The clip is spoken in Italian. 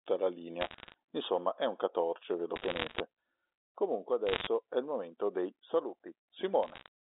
tutta la linea. Insomma, è un catorce, ve lo tenete. Comunque adesso è il momento dei saluti. Simone.